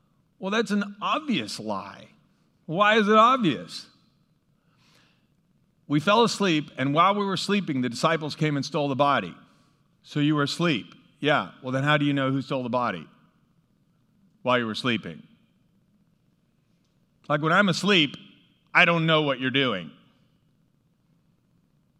Well, that's an obvious lie. Why is it obvious? We fell asleep, and while we were sleeping, the disciples came and stole the body. So you were asleep. Yeah. Well, then how do you know who stole the body? While you were sleeping. Like when I'm asleep, I don't know what you're doing.